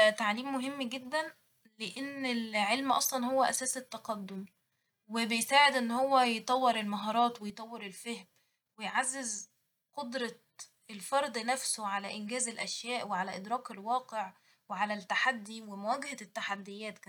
تعليم مهم جدا ، لإن العلم أصلا هو أساس التقدم ، وبيساعد إن هو يطور المهارات ويطور الفهم ويعزز قدرة الفرد نفسه على انجاز الأشياء وعلى إدراك الواقع وعلى التحدي ومواجهة التحديات